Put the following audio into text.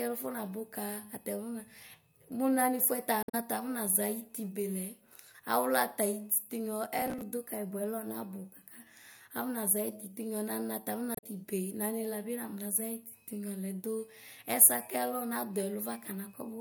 kɛlu fɔnabu ka atamma. Mu nanifuɛ ta tafɔ naʒa itibe lɔ, awulata iti tinyɔ elu du kayi buɛlɔ nabu kaka. Ɔfɔ naʒa iti tinyɔ nanna tafɔ itibe nanilavj navɔʒa iyi tinyɔ lɛ du ɛsɛ kɛlɔ nadɛluva kana kɔbu